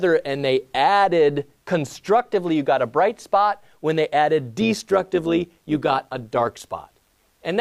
and they added constructively, you got a bright spot. When they added destructively, you got a dark spot. And